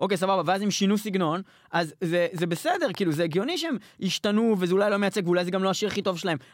אוקיי, סבבה, ואז הם שינו סגנון, אז זה, זה בסדר, כאילו, זה הגיוני שהם השתנו, וזה אולי לא מייצג, ואולי זה גם לא השיר הכי טוב שלהם,